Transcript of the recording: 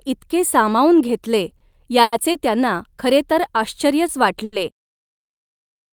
इतके सामावून घेतले याचे त्यांना खरे तर आश्चर्यच वाटले, पण